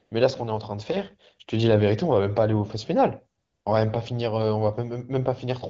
mais là, ce qu'on est en train de faire, je te dis la vérité, on va même pas aller aux phases finales. On va même pas finir, euh, on va pas- même même pas finir